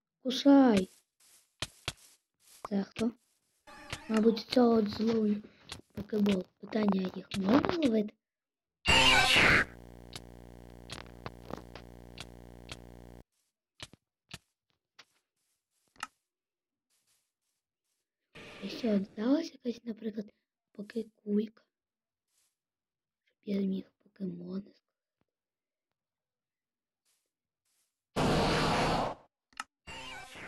Кусай. Це хто? Мабуть, цього от зловлю. Покебол. Питання їх можна ловити? І ще от здалася якась, наприклад поки кулька, щоб я міг покемони.